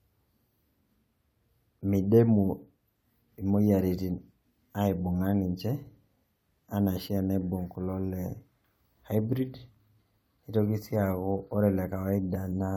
midimu imoyiaritin aibung'a ninje ena oshi neibung' kulo le hybrid. Nitoki sii aaaku ore le kawaida naa